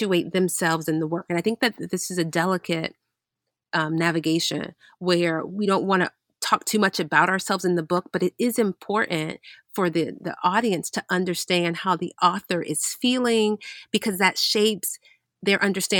situate themselves in the work. And I think that this is a delicate um, navigation where we don't want to talk too much about ourselves in the book, but it is important for the the audience to understand how the author is feeling because that shapes their understandings